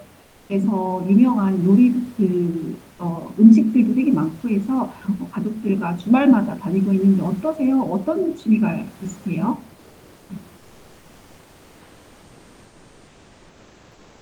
지역에서 유명한 요리 그 어, 음식들도 되게 많고 해서 뭐 가족들과 주말마다 다니고 있는데 어떠세요? 어떤 취미가 있으세요?